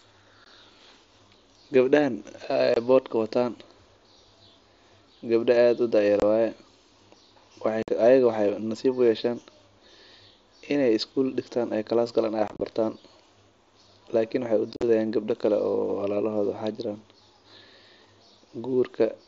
Gabdahan wataan bahashan waa kuwa aad u daa yar waxeey nasiib uyeeshen inaay wax bartaan lakin waxeey u doodi haayan kuwa saxibdood